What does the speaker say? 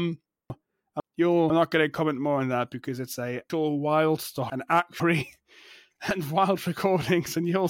you will I'm not going to comment more on that because it's a an actual wild story and wild recordings, and you'll